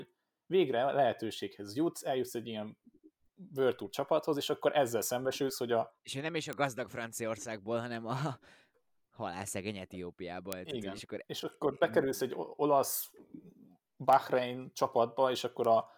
végre lehetőséghez jutsz, eljutsz egy ilyen World Tour csapathoz, és akkor ezzel szembesülsz, hogy a... És nem is a gazdag Franciaországból, hanem a, halászegény Etiópiába. Igen. Tehát, és, akkor... és akkor bekerülsz egy olasz Bahrein csapatba, és akkor a